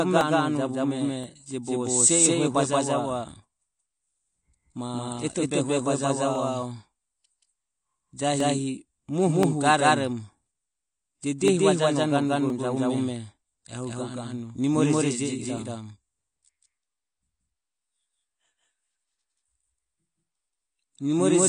jabume ga anue jabume bogo sise i ho hue bajavo a e ma eto o behe hue bajavo a e jahi muoho garomo je dehi va januoho jabume ehuro ga anue nimore